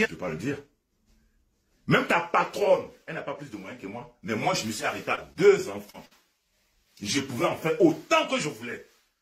Je ne pas le dire. Même ta patronne, elle n'a pas plus de moyens que moi. Mais moi, je me suis arrêté à deux enfants. Je pouvais en faire autant que je voulais.